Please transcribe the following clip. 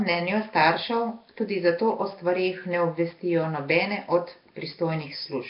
mnenju staršev tudi zato o stvareh ne obvestijo nobene od pristojnih služb.